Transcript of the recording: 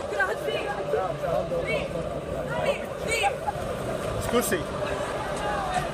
Grazie. Lì, lì, lì. Scusi.